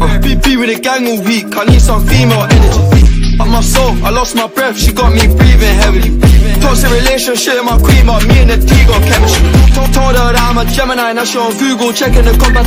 BP with a gang all week. I need some female energy. Up my soul, I lost my breath. She got me breathing heavily. Toxic relationship, my queen, but me and the T got chemistry. Told her that I'm a Gemini, now she on Google checking the